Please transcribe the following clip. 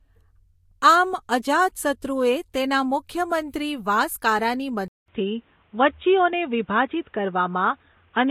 આમ, અજાત શત્રુએ તેના મુખ્યમંત્રી વાસકારાની મદદથી વજ્જીઓને વિભાજિત કરવામાં